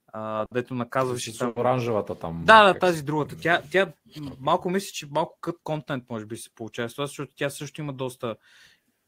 а, дето наказваше. там... оранжевата там. Да, да, тази другата. Тя, тя малко мисля, че малко кът контент може би се получава с това, защото тя също има доста